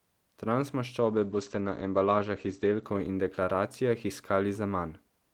Transmaščobe boste na embalažah izdelkov in deklaracijah iskali zaman.